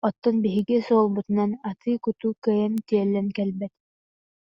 оттон биһиги суолбутунан атыы-кутуу кыайан тиэллэн кэлбэт